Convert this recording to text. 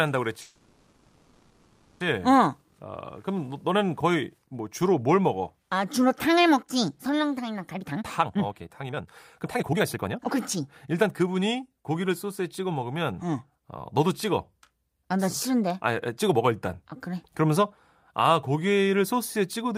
한다고 그랬지? 어. 어, 그럼 너, 는 거의 뭐 주로 뭘 먹어? 아 주로 탕을 먹지. 설렁탕이나 갈비탕. 탕. 음. 어, 오케이. 탕이면 그럼 탕에 고기가 있을 거 아니야? 어 그렇지. 일단 그분이 고기를 소스에 찍어 먹으면 응. 어, 너도 찍어. 아, 나 싫은데. 아, 찍어 먹어 일단. 아, 그래. 그러면서 아, 고기를 소스에 찍어